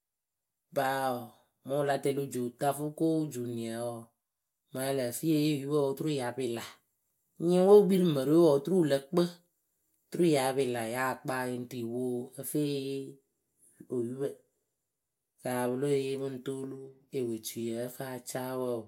Paa wɔɔ, mʊ la tɛlɩ juuta fɨ koo juuniǝ wɔɔ, mɨŋ ǝ lǝǝ fɨ yɨ e yee yupǝ oturu ya pɩla. Nyɩŋwe wɨ kpii rɨ mǝrɨwe wɔɔ oturu wɨ lǝ kpɨ, turu ya pɩla yah kpaa yɨŋ tɨ yɨ poo ǝfɨ eyee oyupǝ. Kaa pɨ leh yee pɨ ŋ toolu ewetuyǝ ǝ fɨ acaa wǝǝ oo.